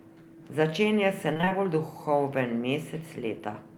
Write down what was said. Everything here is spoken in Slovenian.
Začenja se najbolj duhoven mesec leta.